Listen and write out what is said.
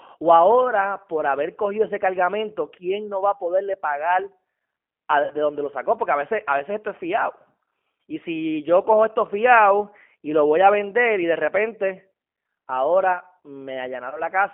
O ahora, por haber cogido ese cargamento, ¿quién no va a poderle pagar de donde lo sacó? Porque a veces, a veces esto es fiado. Y si yo cojo esto fiado y lo voy a vender y de repente ahora me allanaron la casa,